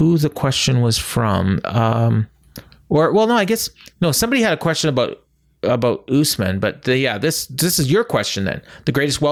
who the question was from. Um, or well, no, I guess no. Somebody had a question about about Usman, but the, yeah, this this is your question then. The greatest